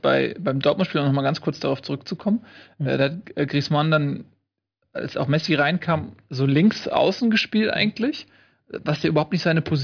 bei, beim Dortmund-Spiel, noch mal ganz kurz darauf zurückzukommen, mhm. äh, da hat äh, Griezmann dann, als auch Messi reinkam, so links außen gespielt eigentlich, was ja überhaupt nicht seine